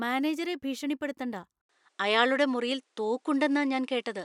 മാനേജറെ ഭീഷണിപ്പെടുത്തണ്ട . അയാളുടെ മുറിയിൽ തോക്കുണ്ടെന്നാ ഞാൻ കേട്ടത് .